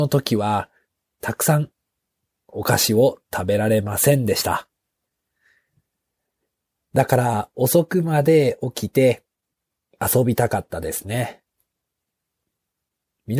の時はたくさんお菓子を食べられませんでした。だから遅くまで起きて遊びたかったですね。皆